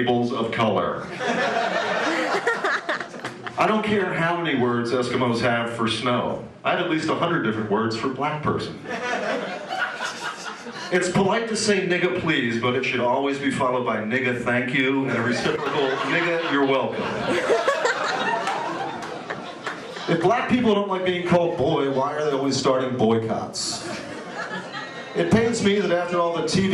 labels of color. I don't care how many words Eskimos have for snow. I had at least 100 different words for black person. It's polite to say nigga please, but it should always be followed by nigga thank you and a reciprocal nigga you're welcome. if black people don't like being called boy, why are they always starting boycotts? It pains me that after all the TV